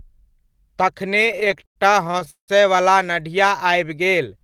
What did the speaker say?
तखने एकटा हँसयवला नढ़िया आबि गेल।